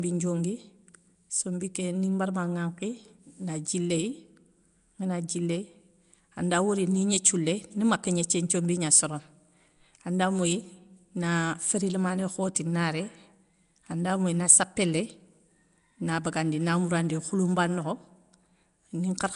ndiongui, sombi ké ni barama nwankhi, na dji ley, ngana dji ley ada wori ni gnéthiou ley, ni maka gnéthié nthiombi gna sorono, anda moyi, na féri lamané khoti narey, anda moyi na sapé ley, na bagandi na mourandi khouloumba nokho, ni